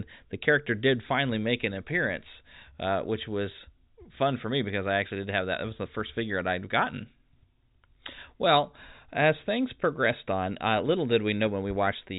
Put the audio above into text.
the character did finally make an appearance, uh, which was fun for me because I actually did have that. It was the first figure that I'd gotten. Well, as things progressed on, uh, little did we know when we watched